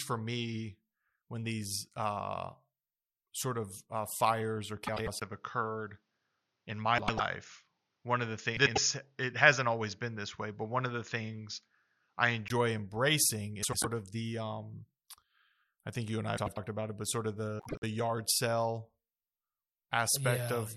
for me, when these uh, sort of uh, fires or chaos have occurred in my life, one of the things, and this it hasn't always been this way, but one of the things I enjoy embracing is sort of the um, I think you and I have talked about it, but sort of the the yard sale aspect yeah, of